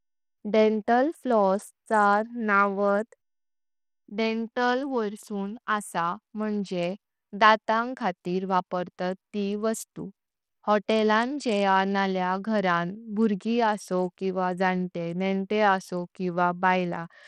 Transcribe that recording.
Dental floss चा नावात dental वोइरसुं आसा मुञे दातांच खातीर वापरतात ती वस्तु। होटेलन जेंया नलया घरां, भुर्गी आसव किवा जानते, नेंते आसव किवा बाईलां,